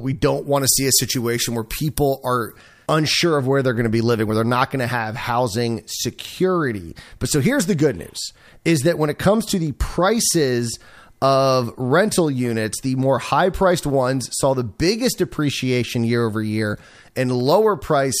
we don't want to see a situation where people are unsure of where they're going to be living, where they're not going to have housing security. But so here's the good news is that when it comes to the prices of rental units, the more high priced ones saw the biggest appreciation year over year, and lower priced,